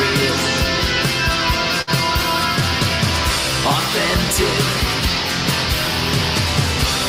real. Authentic.